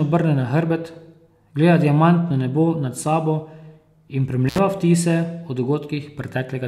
obrne na hrbet, gleda diamantno nebo nad sabo in premleva vtise o dogodkih preteklega